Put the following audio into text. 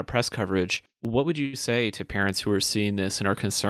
of press coverage. What would you say to parents who are seeing this and are concerned